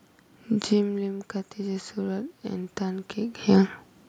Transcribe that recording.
Jim Lim Khatijah and Tan Kek Hiang